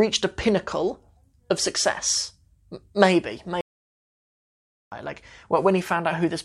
reached a pinnacle of success. M- maybe maybe right. Like well, when he found out who this